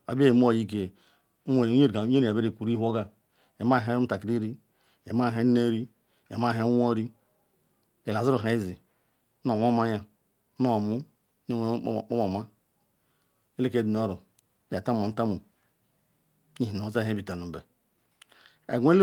obia ome oyi ka nweren nyeriya, berere kuru whorga Ima nhe. Omutakiri ri Ima nhe nneri mahe nwo ri Idaziri nu nhe zi nu owu mayia nu omuo newen nkpoma oma eke di nu-oro yetamutamu Ihena nu owen Ihe ibitanunu be. Agwa ele